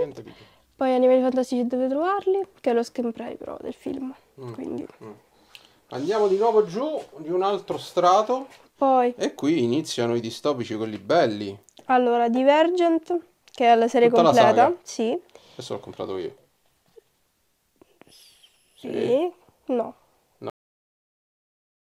Niente di che. Poi Animali Fantastici dove trovarli, che è lo screenplay però del film. Mm. Quindi mm. Andiamo di nuovo giù di un altro strato poi. E qui iniziano i distopici quelli belli. Allora, Divergent, che è la serie Tutta completa. La sì. Questo l'ho comprato io. Sì. sì. No. No,